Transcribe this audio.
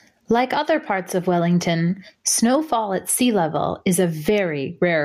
Like other parts of Wellington, snowfall at sea level is a very rare